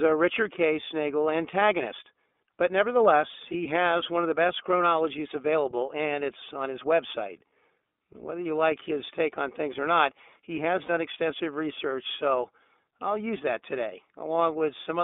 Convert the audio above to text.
a Richard Case Nagell antagonist, but nevertheless, he has one of the best chronologies available, and it's on his website. Whether you like his take on things or not, he has done extensive research, so I'll use that today, along with some